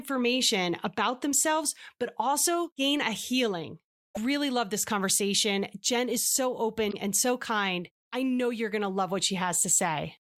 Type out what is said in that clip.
information about themselves, but also gain a healing. really love this conversation. Jen is so open, and so kind. I know you're going to love what she has to say.